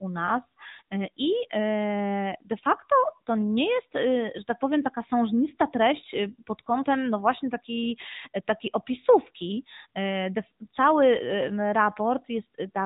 u nas i de facto to nie jest, że tak powiem, taka sążnista treść pod kątem no właśnie takiej, takiej opisówki. Cały raport jest